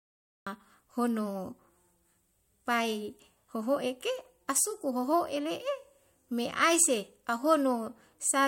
hono pai hoho'eke asuka hoho'e le'e me aise ahono sai